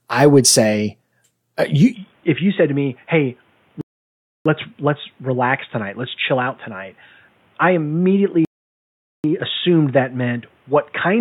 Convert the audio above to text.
I would say, uh, you if you said to me, "Hey, let's let's relax tonight, let's chill out tonight," I immediately assumed that meant what kind